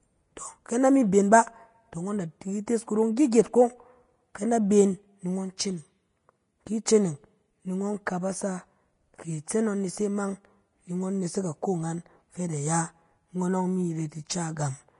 tɔ! Ke na bi bɛ bà, tɔ! Ngɔn da ti tes kurong gyigyet, ke na beng, ni ngɔn ceneng. Ki ceneng, ni ngɔn kabasa, kɛ itsɛn ngɔn ni se aman, ni ngɔn nesek akoangan fɛ da ya. Ngɔn nɔng mi ret ica gam.